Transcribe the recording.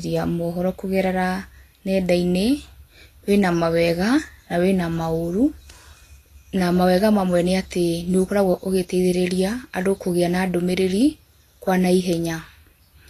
mohoro kũgerera nenda-inĩ, wĩna mawega, na wĩna maũru, na mawega mamwe nĩ atĩ nĩ ũkoragwo ũgĩteithĩrĩria andũ kũgĩa na ndũmĩrĩri kwa naihenya,